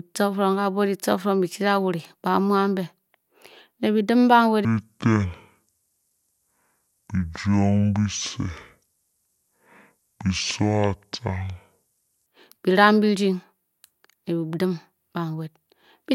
triuing byi chi da wure ba muu ambe ne byidim banwed eten, byi gwod bise byi so ateang byi ram birding ne bi dim banwed, Bi